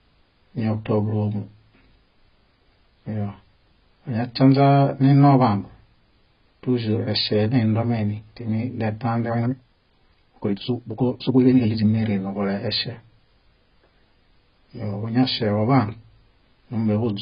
Nioktobro ómu. Meñatianźaninovambr, tújur eŝeneindomeini timi detandaewainami búkoriźuśu búkosobuġoiḃemiġaɭiźi mirĩ nuġule eŝe. Ñoġuñaŝeġoḃaan,